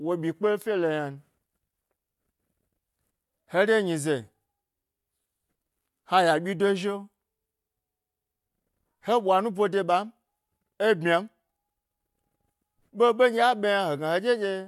wo ɓyi kpe fye lo yna. He re nyize ha ayya ɓyi do zhi'o he ɓwa nubo de ɓam e bmya n ɓe ɓe nɗye aɓe yna hegna heɗye ɗye ɗye